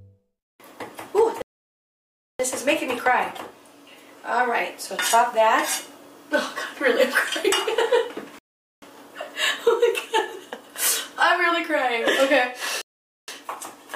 Stop that. Oh god, really, I'm crying. oh my god. I'm really crying. Okay.